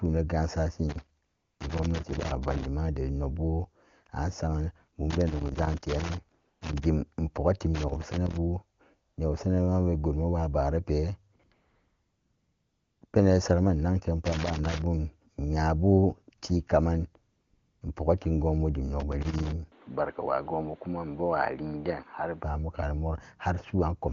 tuna gansashin i govenati be wa valleuman adari nokbu asaman bonden nok zante xanni inpekgan tim newabsang newabsaban igu rumu mawa barape. penan isaru mman innak teran in gate inxabu tekamen inpukgutim gonbu deman saman bar ka wagunbu kumano bawa lin ben den hamaka muran hagv